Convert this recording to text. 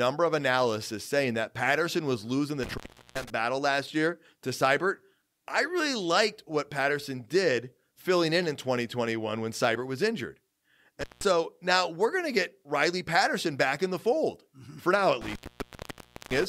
number of analysis saying that Patterson was losing the battle last year to Seibert, I really liked what Patterson did filling in in 2021 when Seibert was injured. so now we're going to get Riley Patterson back in the fold mm-hmm. for now, at is